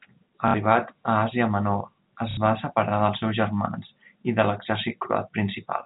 Arribat a Àsia Menor es va separar dels seus germans i de l'exèrcit croat principal.